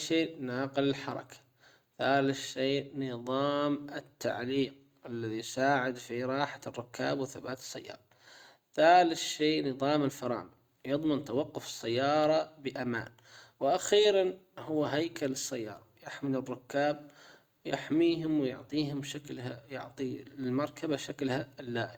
شيء ناقل الحركة. ثالث شيء نظام التعليق الذي يساعد في راحة الركاب وثبات السائق ثالث شيء نظام الفرامل يضمن توقف السيارة بأمان. واخيرا هو هيكل السيارة يحمل الركاب يحميهم ويعطيهم شكلها يعطي المركبة شكلها اللائق.